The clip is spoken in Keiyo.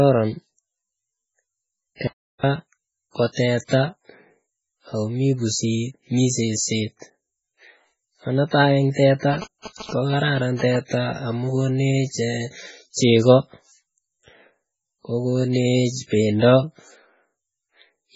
kororon, ko teta, akomii pusit mii seset ako netai eng teta ko kararan teta amuu konech ee, chegoo. Kokonech pendo,